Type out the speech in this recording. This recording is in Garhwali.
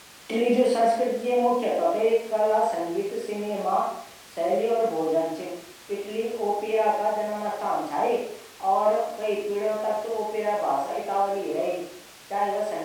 यूनाइटेड किंगडम जू संस्कृति चा व संयुक्त राष्ट्र मा इसाई धर्म थै जीवित रखण पर जोर चा। और इंग्लैंड और विल्स और स्काटलैंड की क्रिया और बिरटियस